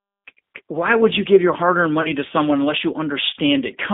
why would you give your hard-earned money to someone unless you understand it? Come